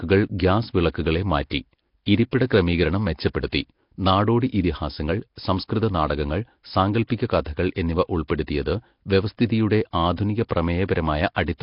gas വിളക്കുകളെ മാറ്റി , ഇരിപ്പിട ക്രമീകരണം മെച്ചപ്പെടുത്തി, നാടോടി ഇതിഹാസങ്ങൾ, സംസ്കൃത നാടകങ്ങൾ, സാങ്കൽപ്പിക കഥകൾ എന്നിവ ഉൾപ്പെടുത്തിയത് വ്യവസ്ഥിതിയുടെ ആധുനിക പ്രമേയപരമായ